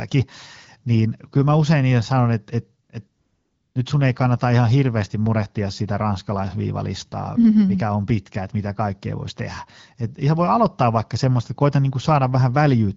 niin kyllä mä usein niille sanon, että, että, että nyt sun ei kannata ihan hirveästi murehtia sitä ranskalaisviivalistaa, mm-hmm. mikä on pitkä, että mitä kaikkea voisi tehdä. Et ihan voi aloittaa vaikka semmoista, koita niin kuin saada vähän väljyyttä